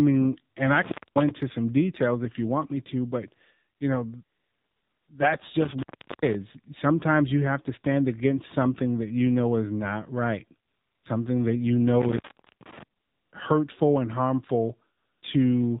mean, and I into some details if you want me to, but you know, that's just is. Sometimes you have to stand against something that you know is not right something that you know hurtful and harmful to